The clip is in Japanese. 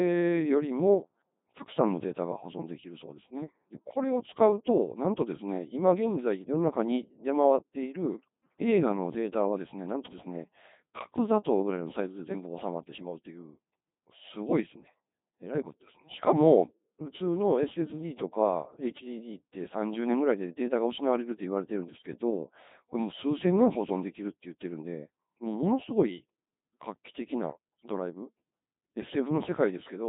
れよりもたくさんのデータが保存できるそうですね。で、これを使うと、なんとですね、今現在世の中に出回っている映画のデータはですね、なんとですね、角砂糖ぐらいのサイズで全部収まってしまうという、すごいですね。えらいことですね。しかも、普通の SSD とか HDD って30年ぐらいでデータが失われると言われてるんですけど、これもう数千年保存できるって言ってるんで、もうものすごい画期的なドライブ SF の世界ですけ